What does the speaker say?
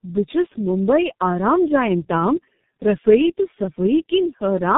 بہٕ چھس مُمبیی آرام جاین تام رسٲیی تہٕ صفٲیی كِنۍ حٲران۔